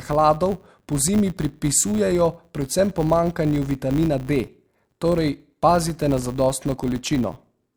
prehladov pozimi pripisujejo predvsem pomanjkanju vitamina D, torej, pazite na zadostno količino!